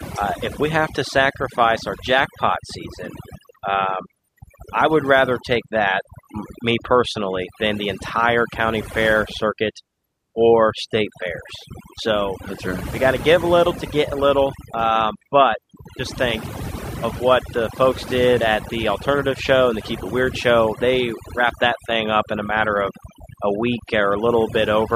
uh, if we have to sacrifice our jackpot season, um, I would rather take that, m- me personally, than the entire county fair circuit or state fairs. So that's right. We got to give a little to get a little. Um, but just think of what the folks did at the alternative show and the Keep It Weird show. They wrapped that thing up in a matter of a week or a little bit over,